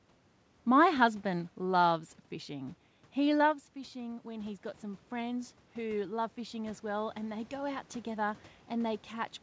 My husband loves fishing. He loves fishing when he's got some friends who love fishing as well, and they go out together and they catch